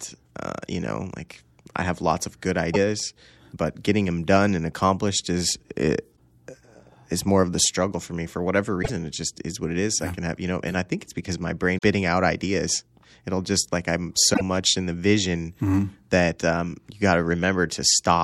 uh, you know, like I have lots of good ideas, but getting them done and accomplished is it is more of the struggle for me for whatever reason. It just is what it is. Yeah. I can have you know, and I think it's because my brain spitting out ideas. It'll just like I'm so much in the vision mm-hmm. that um, you got to remember to stop